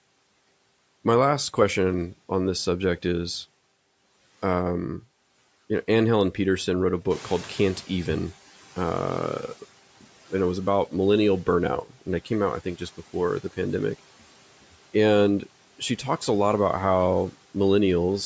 My last question on this subject is um you know, Anne Helen Petersen wrote a book called Can't Even, uh, and it was about millennial burnout. And it came out, I think, just before the pandemic. And she talks a lot about how millennials